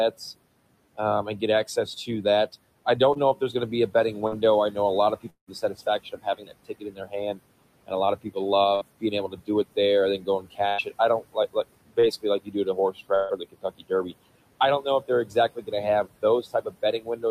bets um, and get access to that. I don't know if there's going to be a betting window. I know a lot of people the satisfaction of having that ticket in their hand, and a lot of people love being able to do it there and then go and cash it. I don't like, like basically like you do at a horse track or the Kentucky Derby. I don't know if they're exactly going to have those type of betting windows just